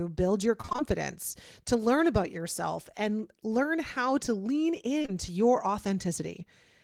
build your confidence, to learn about yourself, and learn how to lean into your authenticity